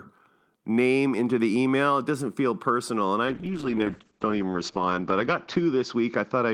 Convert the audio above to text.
name into the email. It doesn't feel personal, and I usually never, don't even respond. But I got two this week. I thought